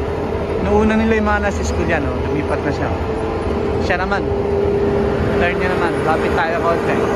Tama na si school yan, oh. lumipat na siya. Siya naman. Turn niya naman. Lapit tayo konti.